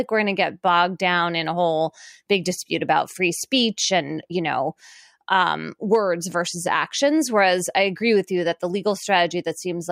like we're going to get bogged down in a whole big dispute about free speech and, you know, um, words versus actions. Whereas I agree with you that the legal strategy that seems